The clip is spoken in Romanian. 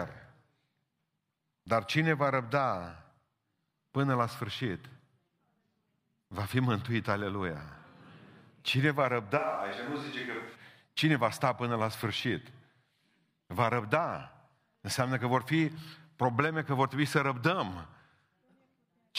Dar cine va răbda până la sfârșit, va fi mântuit, aleluia. Cine va răbda, aici nu zice că cine va sta până la sfârșit, va răbda, înseamnă că vor fi probleme că vor trebui să răbdăm.